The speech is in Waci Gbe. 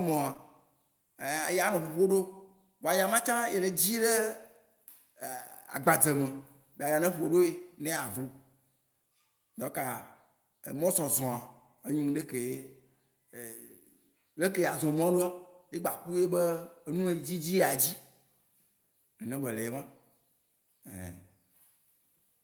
emɔa, aya anɔ ƒoƒom de wò. Vɔa aya ma tsã, ele edzi ɖe agbadze me, be aya ne ƒo ɖo ye, ne yea vo. Donc aa emɔ zɔzɔ̃a, enyo. Ɖeke ye ɖeke ye azɔ mɔa ɖoa,, ye kpaku yebe enu dzidzi ye adzi. Nene be le yema ein.